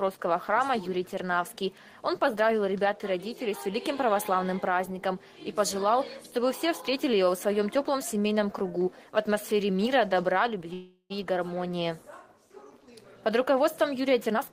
храма Юрий Тернавский. Он поздравил ребят и родителей с великим православным праздником и пожелал, чтобы все встретили его в своем теплом семейном кругу, в атмосфере мира, добра, любви и гармонии. Под руководством Юрия Тернавского